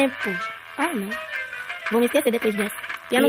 tempo. Ah, não. Vou me esquecer depois dessa. Piano, Piano